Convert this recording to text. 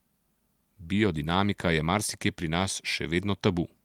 Biodinamika je marsikje pri nas še vedno tabu.